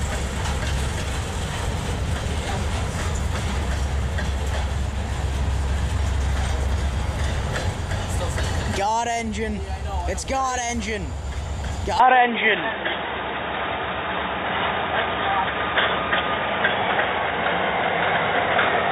God engine. It's God engine. God engine.